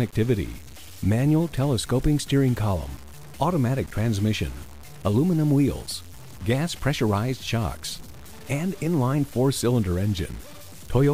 connectivity, manual telescoping steering column, automatic transmission, aluminum wheels, gas pressurized shocks, and inline four-cylinder engine.